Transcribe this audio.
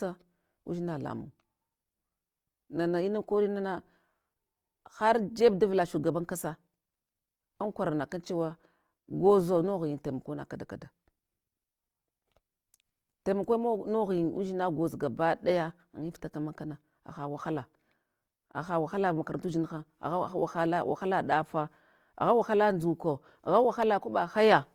udzina lamung, nana ina korina na har jeb davla shugaban kasa an kwaral na kan chewa, gwozo noghin taimako na kada kada, taimako mog noghin udzina gwoz gabaɗaya anyif tata makan, haha wahala, haha wahala makaranttudzin ha, agha waha wahala, wahala ɗafa, agha wahala ndzuko, agha wahala kwaɓa haya,